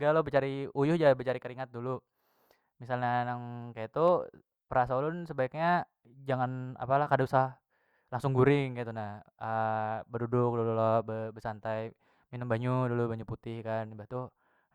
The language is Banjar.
lo becari uyuh jar becari keringat dulu misalnya nang keitu perasa ulun sebaiknya jangan apalah kada usah langsung guring ketu na beduduk dulu lo besantai minum banyu dulu banyu putih kan mbah tu